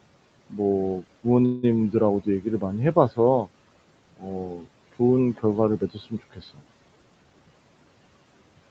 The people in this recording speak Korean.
뭐, 부모님들하고도 얘기를 많이 해봐서, 어, 좋은 결과를 맺었으면 좋겠어.